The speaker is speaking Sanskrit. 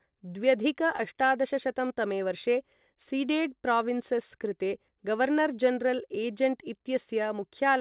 द्व्यधिक अष्टादशशतं तमे वर्षे सीडेड् प्राविन्सस् कृते गवर्नर् जनरल् एजेण्ट् इत्यस्य मुख्यालयः